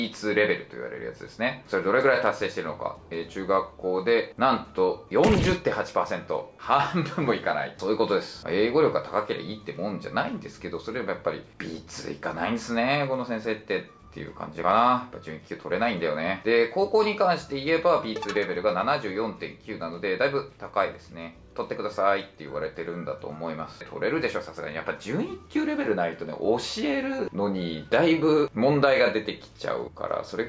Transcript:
B2 レベルと言われるやつですね。それどれぐらい達成してるのか。えー、中学校で、なんと40.8%。半分もいかない。そういうことです。英語力が高ければいいってもんじゃないんですけど、それはやっぱり B2 いかないんですね、この先生って。っていう感じかな。やっぱ準1級取れないんだよね。で、高校に関して言えば B2 レベルが74.9なので、だいぶ高いですね。取ってくださいって言われてるんだと思います取れるでしょさすがにやっぱ準1級レベルないとね教えるのにだいぶ問題が出てきちゃうからそれ